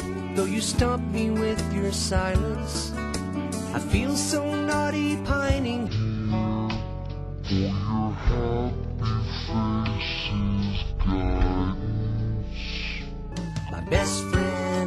though you stump me with your silence. I feel so naughty pining here for your happy face's guidance. My best friend